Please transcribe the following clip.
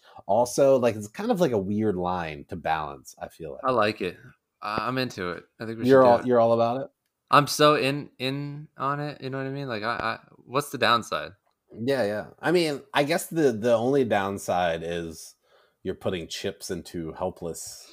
Also, like it's kind of like a weird line to balance. I feel like I like it. I'm into it. I think we you're all you're all about it. I'm so in in on it. You know what I mean? Like I, what's the downside? Yeah, yeah. I mean, I guess the the only downside is you're putting chips into helpless